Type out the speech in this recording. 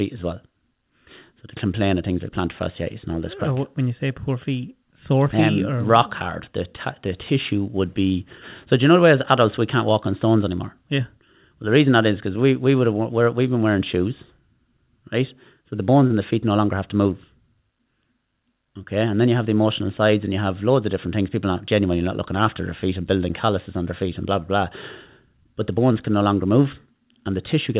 feet as well. So they complain of things like plantar fasciitis and all this crap. When you say poor feet, sore feet um, or rock hard. The t- the tissue would be. So do you know the way as adults we can't walk on stones anymore? Yeah. Well, the reason that is because we, we would have we've been wearing shoes, right? So the bones in the feet no longer have to move. Okay, and then you have the emotional sides, and you have loads of different things. People are genuinely not looking after their feet and building calluses on their feet and blah blah blah. But the bones can no longer move, and the tissue